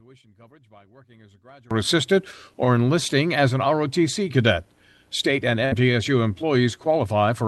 tuition coverage by working as a graduate assistant or enlisting as an ROTC cadet. State and MTSU employees qualify for